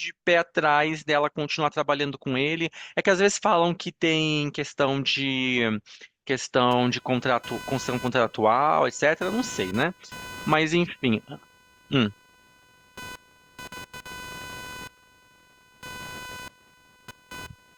de pé atrás dela continuar trabalhando com ele. É que às vezes falam que tem questão de. Questão de contrato, questão contratual, etc. Não sei, né? Mas enfim. Hum,